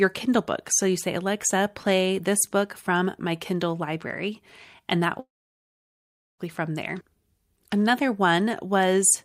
your Kindle book. So you say, Alexa, play this book from my Kindle library, and that from there. Another one was